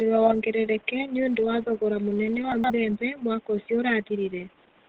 wongerereke nĩ ũndũ wa thogora mũnene wa mbembe mwaka ũcio ũrathirire.